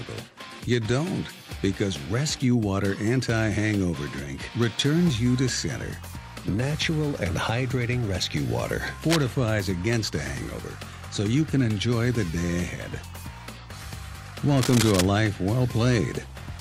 You don't, because RESQWATER Anti Hangover Drink returns you to center. Natural and hydrating RESQWATER fortifies against a hangover so you can enjoy the day ahead. Welcome to a life well played.